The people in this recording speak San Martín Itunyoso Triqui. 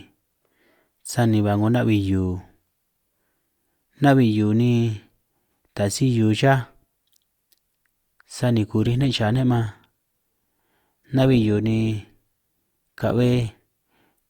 sani ba 'ngo na'bi hiu na'bi hiu ni ta si hiu chaj sani kurij ne' cha ne' man na'bi hiu ni ka'be